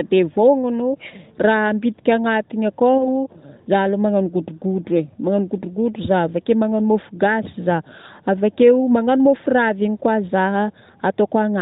dia vonogno, raha ambidiko agnatiny akao, za aloha magnano godrogodro e. Magnano godrogodro zaho. Vake magnano mofogasy zaho. Avakeo manao mofo raviny koa za ataoko